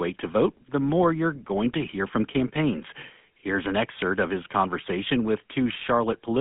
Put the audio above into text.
wait to vote, the more you're going to hear from campaigns. Here's an excerpt of his conversation with two Charlotte